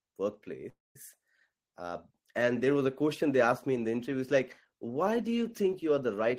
workplace, uh, and there was a question they asked me in the interview it's like, why do you think you are the right